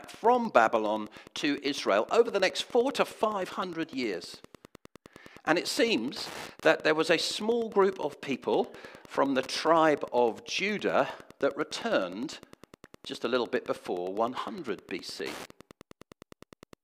from Babylon to Israel over the next four to five hundred years. And it seems that there was a small group of people from the tribe of Judah that returned just a little bit before 100 BC.